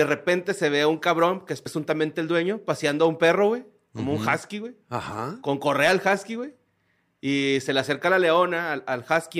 repente se ve a un cabrón que es presuntamente el dueño paseando a un perro, güey. Como un husky, güey. Ajá. Con correa al husky, güey. Y se le acerca la leona al, husky y